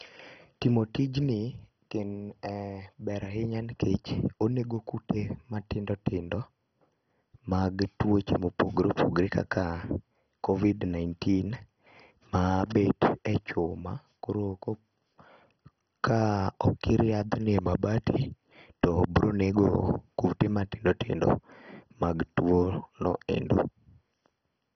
Timo tijni um ber ahinya nikech onego kute matindo tindo, mag tuoche mopogre opogore kaka covid nineteen, ma bet e chuma. Koro ka okir yadhni e mabati, to bronego kute matindo tindo mag tuo noendo